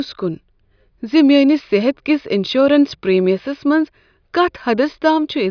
کن ز میٲنس صحت کس انشورنس پریمیمس منٛز کتھ حدس تام چھ